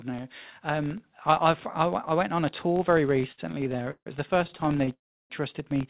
now. Um, I, I, I, went on a tour very recently there. It was the first time they trusted me